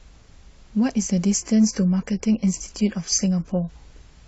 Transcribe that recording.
what is the distance to Marketing Institute of Singapore